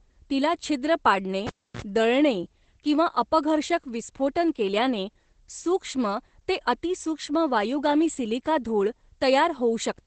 तिला छिद्र पाडणे, दळणे किंवा अपघर्षक विस्फोटन केल्याने सूक्ष्म ते अति सूक्ष्म वायुगामी सिलिका धूळ तयार होऊ शकते.